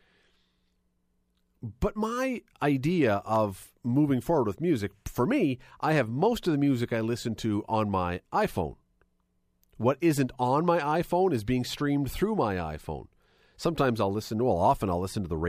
But my idea of moving forward with music, for me, I have most of the music I listen to on my iPhone. What isn't on my iPhone is being streamed through my iPhone. Sometimes I'll listen to, well, often I'll listen to the